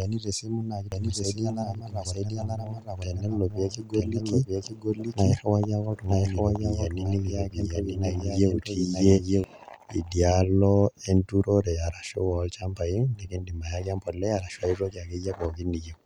tesimu naa kiidim aisaidia ilaramatak oleng' amu tenelo nikigoliki naa irriwaki oltung'anii iropiyiani nikirriwaki naai entoki niyieu itii ake idialo enturore arashu olchambai nikiidim ayaki embolea arashu pooki toki akeyie niyieu.